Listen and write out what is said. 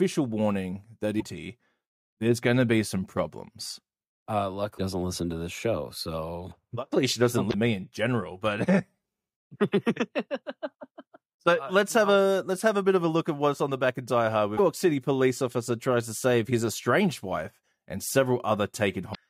official warning that ninety, there's gonna be some problems. Uh, luckily, doesn't listen to this show. So luckily, she doesn't me in general. But So uh, let's have a let's have a bit of a look at what's on the back of Die Hard. York City police officer tries to save his estranged wife and several other taken